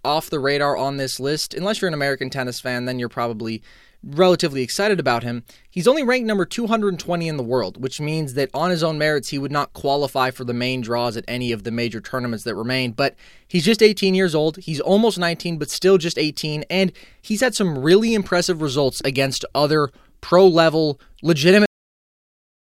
off the radar on this list. Unless you're an American tennis fan, then you're probably relatively excited about him. He's only ranked number 220 in the world, which means that on his own merits, he would not qualify for the main draws at any of the major tournaments that remain. But he's just 18 years old. He's almost 19, but still just 18. And he's had some really impressive results against other pro level, legitimate